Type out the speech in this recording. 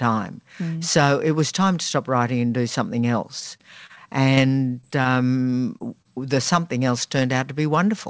time. Mm. So it was time to stop writing and do something else. And um, the something else turned out to be wonderful.